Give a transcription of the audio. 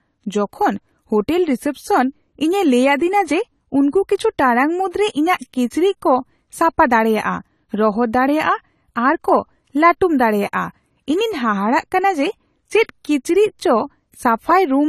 ᱡᱚᱠᱷᱚᱱ hotel reception ᱤᱧᱮ ᱞᱟᱹᱭ ᱟᱹᱫᱤᱧᱟ ᱡᱮ ᱩᱱᱠᱩ ᱠᱤᱪᱷᱩ ᱴᱟᱲᱟᱝ ᱢᱩᱫᱽᱨᱮ ᱤᱧᱟᱜ ᱠᱤᱪᱨᱤᱪ ᱠᱚ ᱥᱟᱯᱟ ᱫᱟᱲᱮᱭᱟᱜᱼᱟ, ᱨᱚᱦᱚᱲ ᱫᱟᱲᱮᱭᱟᱜᱼᱟ, ᱟᱨ ᱠᱚ ᱞᱟᱹᱴᱩᱢ ᱫᱟᱲᱮᱭᱟᱜᱼᱟ ᱾ ᱤᱧᱤᱧ ᱦᱟᱦᱟᱲᱟᱜ ᱠᱟᱱᱟ ᱡᱮ ᱪᱮᱫ ᱠᱤᱪᱨᱤᱪ ᱥᱟᱯᱷᱟᱭ